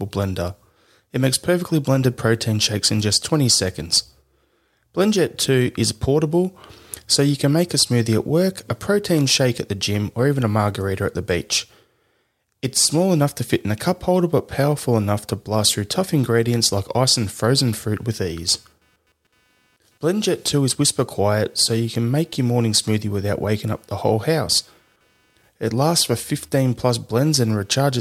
blender. It makes perfectly blended protein shakes in just 20 seconds. BlendJet 2 is portable, so you can make a smoothie at work, a protein shake at the gym, or even a margarita at the beach. It's small enough to fit in a cup holder but powerful enough to blast through tough ingredients like ice and frozen fruit with ease. BlendJet 2 is whisper quiet so you can make your morning smoothie without waking up the whole house. It lasts for 15 plus blends and recharges